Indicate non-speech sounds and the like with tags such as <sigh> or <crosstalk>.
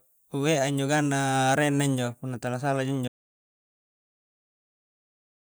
<hesitation> wa injo ganna <hesitation> arenna injo punna tala sala ja